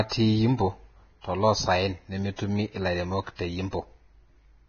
Yimbo to loosaen nemetumi ilairemok le Yimbo